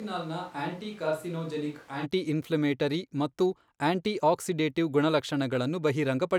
ಗಾರ್ಸಿನಾಲ್ನ anti carcinogenic anti inflammatory ಮತ್ತು anti oxidative ಗುಣಲಕ್ಷಣಗಳನ್ನು ಬಹಿರಂಗಪಡಿಸಿದೆ.